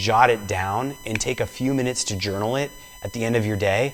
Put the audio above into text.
jot it down and take a few minutes to journal it at the end of your day,